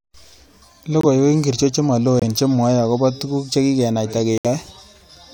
Logoywek ngircho chemaloen chemwae agoba tuguk chegigenaita keyoe